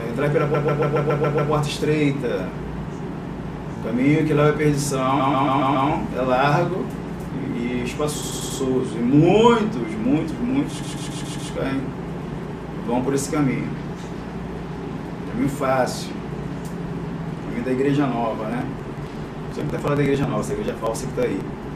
entrar pela porta estreita. O caminho que leva à perdição é largo, espaçoso. E muitos, muitos, muitos caem, vão por esse caminho. Caminho fácil. Caminho da igreja nova, né? Sempre está falando da igreja nova, essa igreja falsa que está aí.